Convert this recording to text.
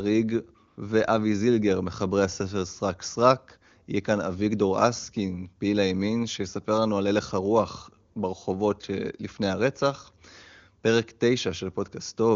שריג ואבי זילגר, מחברי הספר סרק סרק. יהיה כאן אביגדור אסקין, פעיל הימין, שיספר לנו על הלך הרוח ברחובות אה, לפני הרצח. פרק 9 של פודקאסט טוב,